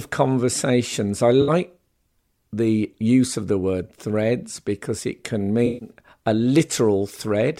of conversations, I like the use of the word threads because it can mean a literal thread